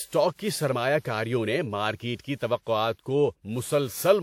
stock کی سرمایہ کاریوں نے مارکیٹ کی توقعات کو مسلسل